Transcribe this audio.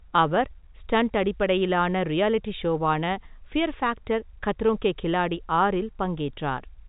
அவர் stunt அடிப்படையிலான reality ஷோவான fear factor Khatron Ke Khiladi ஆறில் பங்கேற்றார்.